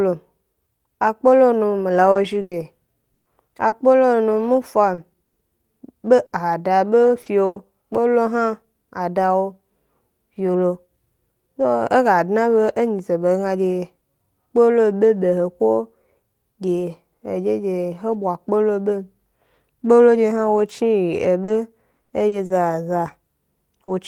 lo m, a kpelo nu mi la wo zhi ge, a kpelo nu mi fa m, be a da be fio, kpelo hna a da wo fi lo. So he ga dna be e nyize be he gna dye kpelo be e be he be ko dye hedye dye he bwa kpelo be m, kpelo ndye hna chni yiyi ebe ndye zaza wo